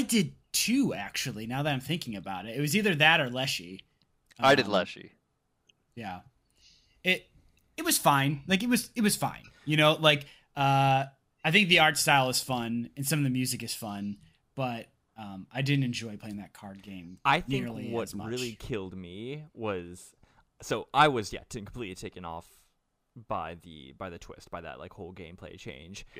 did two actually. Now that I'm thinking about it, it was either that or Leshy. Um, I did um, Leshy. Yeah, it it was fine. Like it was it was fine. You know, like uh, I think the art style is fun and some of the music is fun, but um, I didn't enjoy playing that card game. I think what really killed me was so I was yeah completely taken off by the by the twist by that like whole gameplay change.